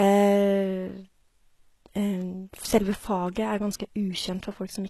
f Selve faget er ganske ukjent for folk som